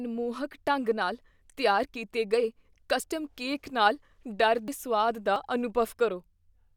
ਮਨਮੋਹਕ ਢੰਗ ਨਾਲ ਤਿਆਰ ਕੀਤੇ ਗਏ ਕਸਟਮ ਕੇਕ ਨਾਲ ਡਰ ਸੁਆਦ ਦਾ ਅਨੁਭਵ ਕਰੋ।